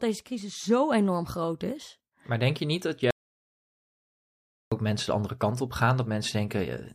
deze crisis zo enorm groot is. Maar denk je niet dat juist ook mensen de andere kant op gaan? Dat mensen denken, eh,